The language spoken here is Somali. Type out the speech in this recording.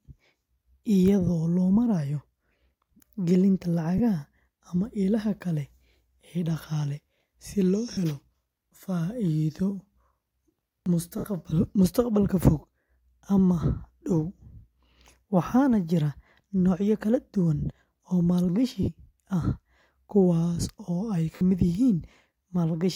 iyadoo loo marayo gelinta lacag ama ilaha kale ee dhaqaale si loo helo faa’iido mustaqbalka fog ama dhow, waxaana jira noocyo kala duwan oo maalgashi ah kuwaas oo ay mid yihiin maalgashiga